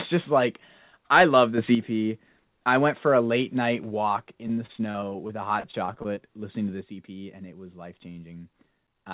just like I love this EP. I went for a late night walk in the snow with a hot chocolate, listening to this EP, and it was life changing. Um,